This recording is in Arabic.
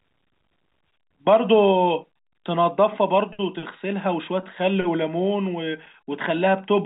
برضو تنضفها برضو وتغسلها وشوية خل وليمون و... وتخليها بتبرق